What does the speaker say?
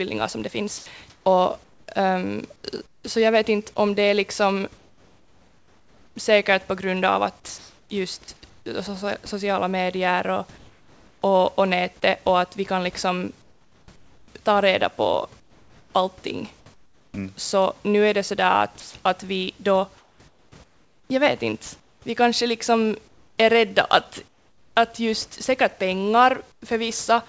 utbildningar som det finns. Och, um, så jag vet inte om det är liksom säkert på grund av att just alltså, sociala medier och och, och nätet och att vi kan liksom ta reda på allting. Mm. Så nu är det sådär att, att vi då, jag vet inte, vi kanske liksom är rädda att, att just säkert pengar för vissa,